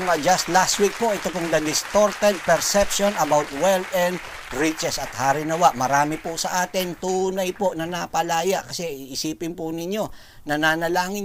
uh, just last week po, ito pong the distorted perception about wealth and riches at hari nawa. Marami po sa atin tunay po na napalaya kasi isipin po ninyo, nananalangin